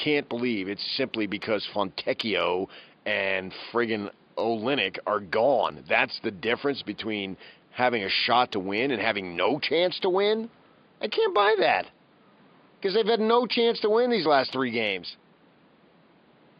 can't believe it's simply because Fontecchio and friggin' Olynyk are gone. That's the difference between having a shot to win and having no chance to win. I can't buy that because they've had no chance to win these last three games.